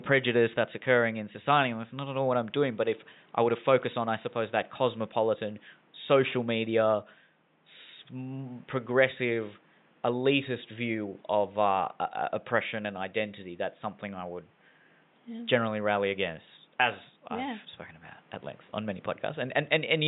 prejudice that's occurring in society and that's not at all what i'm doing but if i were to focus on i suppose that cosmopolitan social media progressive elitist view of uh, uh, oppression and identity that's something i would yeah. generally rally against as i've yeah. spoken about at length on many podcasts and, and and and you